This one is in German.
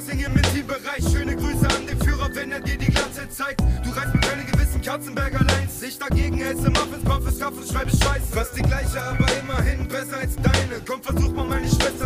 Piercing im Intimbereich. Schöne Grüße an den Führer, wenn er dir die Glatze zeigt. Du reißt mit keine gewissen Katzenberger Lines. Ich dagegen esse Muffins, kaufe Schaffens, schreibe Scheiße. Fast die gleiche, aber immerhin besser als deine. Komm, versuch mal meine Schwester